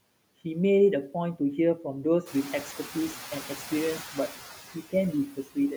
he made it a point to hear from those with expertise and experience but he can be persuaded